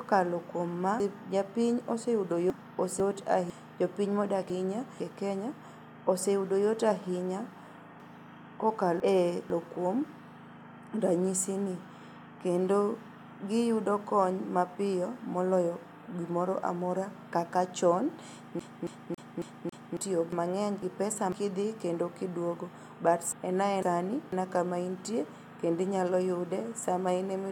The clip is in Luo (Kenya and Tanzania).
kokalo kuom maa ose, jopiny oseyudo yot ainya jopiny modake Kenya oseyudo yot ainya e kokalo kuom ranyisini kendo giyudo kony mapiyo moloyo gimoroamora kaka chon ninyalotiyogi pesa mang'eny kidhi kendo kiduogo but sani enaena kama intie kendo inyaloyude sama